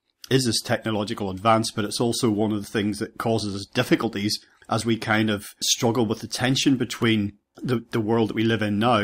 is this technological advance, but it's also one of the things that causes us difficulties as we kind of struggle with the tension between the, the world that we live in now